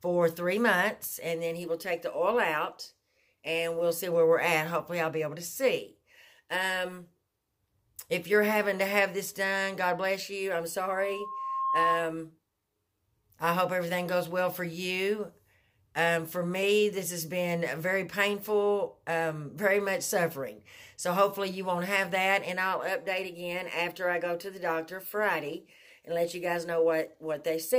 for three months, and then he will take the oil out, and we'll see where we're at. Hopefully, I'll be able to see. Um, if you're having to have this done, God bless you. I'm sorry. Um, I hope everything goes well for you. Um, for me, this has been very painful, um, very much suffering. So hopefully you won't have that, and I'll update again after I go to the doctor Friday and let you guys know what, what they